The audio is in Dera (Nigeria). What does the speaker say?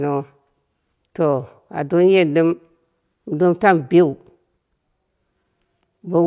to a doni yen ɗɨm mɨ domu biu bo